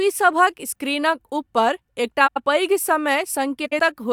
कॉपीसभक स्क्रीनक ऊपर, एकटा पैघ समय सङ्केतक